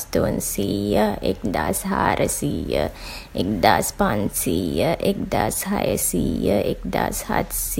තුන්සීය, එක්දාස් හාරසීය, එක්දාස් පන්සීය, එක්දාස් හයසීය, එක්දාස් හත්සීය,